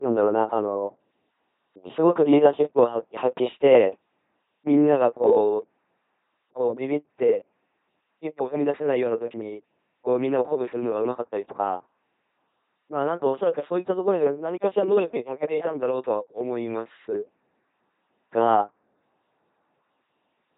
なんだろうな、あの、すごくリーダーシップを発発揮して、みんながこう、こう、ビビって、一歩踏み出せないような時に、こう、みんなを鼓舞するのがうまかったりとか、まあなんかおそらくそういったところで何かしら能力に長けていたんだろうとは思いますが、